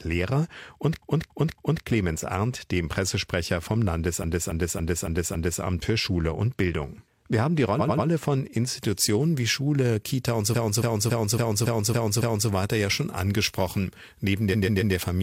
Lehrer und Clemens Arndt, dem Pressesprecher vom Landesamt für Schule und Bildung. Wir haben die Rolle von Institutionen wie Schule, Kita und so weiter ja schon angesprochen. Neben der Familie